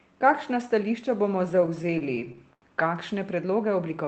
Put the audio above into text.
Kakšna stališča bomo zavzeli, kakšne predloge